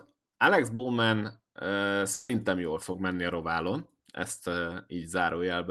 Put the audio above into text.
Alex Bowman uh, szerintem jól fog menni a roválon, ezt uh, így zárójelbe